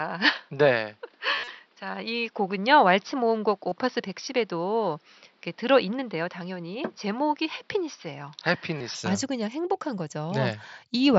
네. 자, 이 곡은요, 왈츠 모음곡 오파스 110에도 들어 있는데요, 당연히. 제목이 해피니스예요. 해피니스. 아주 그냥 행복한 거죠. 네. 이